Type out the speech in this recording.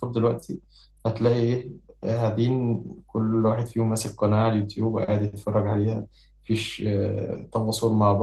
دلوقتي هتلاقي ايه قاعدين كل واحد فيهم ماسك قناة على اليوتيوب وقاعد يتفرج عليها مفيش آه، تواصل مع